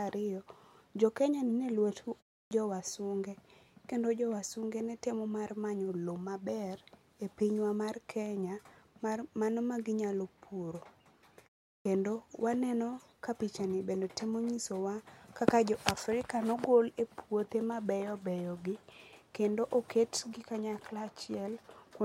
prariyo, Jokenya ne nie lwet jo wasunge kendo jo wasunge ne temo manyo lo maber e pinywa mar kenya mano ma ginyalo puro. Kendo waneno ka pichani bende temo ng'isowa kaka jo Afrika nogol e puothe mabeyo beyogi kendo oketgi kanyakla achiel